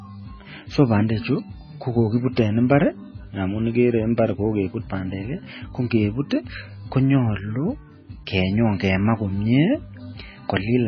so bandechu ko kokibbute en imbar amun ikere imbar kokebut bandek ko ngebut konyolu konyon kemaa komnye kolil